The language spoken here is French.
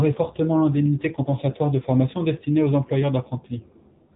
fortement l’indemnité compensatoire de formation destinée aux employeurs d’apprentis.